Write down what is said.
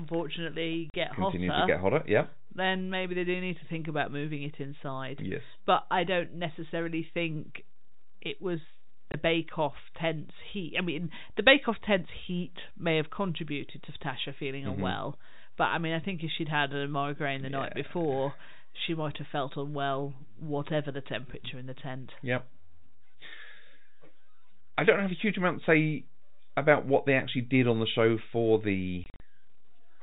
unfortunately get Continue hotter, to get hotter, yeah. Then maybe they do need to think about moving it inside. Yes. But I don't necessarily think it was the Bake Off tents heat. I mean, the Bake Off tents heat may have contributed to Tasha feeling mm-hmm. unwell, but I mean, I think if she'd had a migraine the yeah. night before, she might have felt unwell, whatever the temperature in the tent. Yep. I don't have a huge amount to say about what they actually did on the show for the